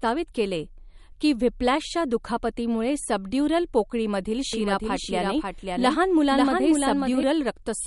प्रस्तावित केले की व्हिप्लॅशच्या दुखापतीमुळे सबड्युरल पोकळीमधील शिरा फाटल्याने लहान मुलांमध्ये सबड्यूरल रक्तस्त्राव